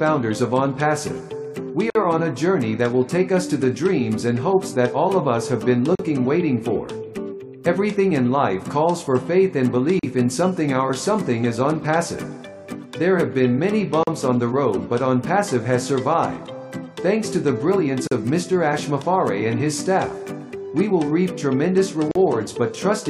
founders of On Passive. We are on a journey that will take us to the dreams and hopes that all of us have been looking waiting for. Everything in life calls for faith and belief in something our something is on passive. There have been many bumps on the road but on passive has survived. Thanks to the brilliance of Mr. Ash Mufareh and his staff. We will reap tremendous rewards but trusting